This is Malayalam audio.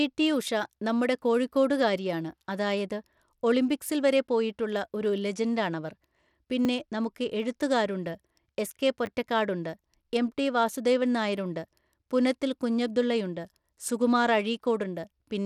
ടി ഉഷ നമ്മുടെ കോഴിക്കോടുകാരിയാണ് അതായത് ഒളിമ്പിക്സിൽ വരെ പോയിട്ടുള്ള ഒരു ലെജൻ്റാണവര്‍. പിന്നെ നമുക്ക് എഴുത്തുകാരുണ്ട് എസ് കെ പൊറ്റക്കാടുണ്ട് എംടി വാസുദേവൻ നായരുണ്ട് പുനത്തിൽ കുഞ്ഞബ്ദുള്ളയുണ്ട് സുകുമാർ അഴീക്കോടുണ്ട് പിന്നെ